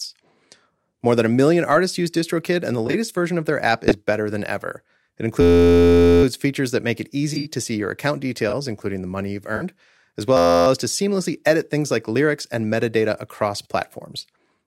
More than a million artists use DistroKid, and the latest version of their app is better than ever. It includes features that make it easy to see your account details, including the money you've earned, as well as to seamlessly edit things like lyrics and metadata across platforms.